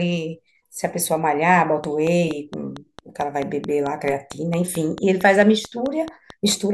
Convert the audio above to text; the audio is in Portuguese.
ali. Se a pessoa malhar, bota o whey, com, o cara vai beber lá, creatina, enfim. E ele faz a mistura, mistura